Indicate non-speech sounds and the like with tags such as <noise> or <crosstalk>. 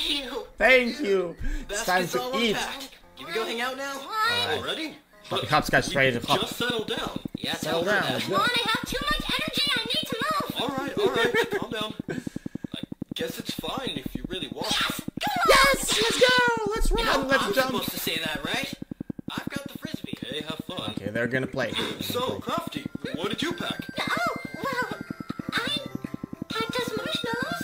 you. Thank you. it's time to eat. Can we go hang out now? Alright. Already? But the cops got straight to Just settle down. Yeah, settle down. Come on, I have too much energy. I need to move. All right, all right. <laughs> Calm down. I guess it's fine if you really want. Yes, go on. Yes, let's go. Let's run. You know, let's I'm jump. supposed to say that, right? I've got the frisbee. Okay, have fun. Okay, they're gonna play. They're so, gonna play. Crafty, what did you pack? Oh, well, I packed us marshmallows.